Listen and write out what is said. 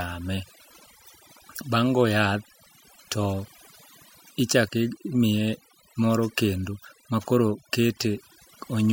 chame. Bang' go yath to ichaki imiye moro kendo makoro kete